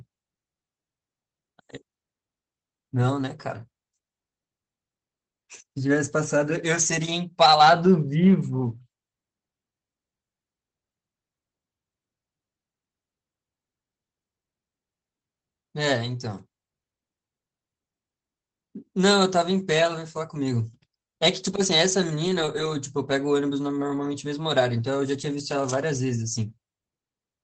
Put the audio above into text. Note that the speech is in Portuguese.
Não, né, cara? Se tivesse passado, eu seria empalado vivo. É, então. Não, eu tava em pé, ela veio falar comigo. É que, tipo assim, essa menina, eu, eu, tipo, eu pego o ônibus no- normalmente no mesmo horário, então eu já tinha visto ela várias vezes, assim.